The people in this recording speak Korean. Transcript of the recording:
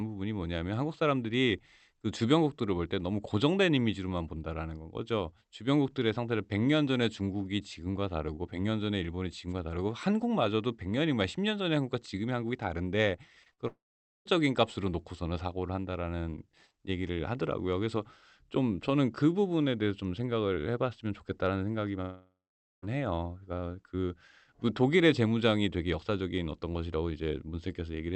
부분이 뭐냐면 한국 사람들이 그 주변국들을 볼 때 너무 고정된 이미지로만 본다라는 건 거죠. 주변국들의 상태를 100년 전에 중국이 지금과 다르고 100년 전에 일본이 지금과 다르고 한국마저도 100년이면 10년 전에 한국과 지금의 한국이 다른데 그걸 고정적인 값으로 놓고서는 사고를 한다라는 얘기를 하더라고요. 그래서 좀 저는 그 부분에 대해서 좀 생각을 해봤으면 좋겠다라는 생각이 해요. 그러니까 그 뭐 독일의 재무장이 되게 역사적인 어떤 것이라고 이제 문세께서 얘기를